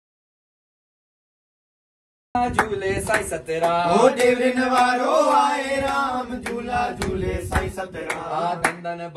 देवरिन झूले साई सतराम ओ देवरिन वारो आए राम राम झूला झूले साई सतराम नंदन